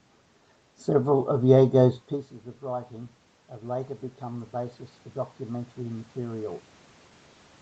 Several of Yago's pieces of writing have later become the basis for documentary material.